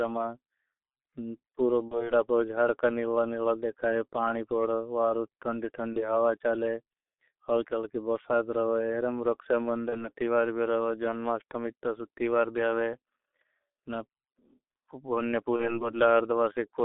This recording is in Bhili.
पूरो बैड़ा पर जाड़का निला। निला देखाये पोड़ो वारो थंदी थंदी हावा चाले अलकी। बुर्साद रवे एरं रक्स्या मंदन नतिवार भी रवे ना। पूरें बड़ला आर्दवार सिक्पोर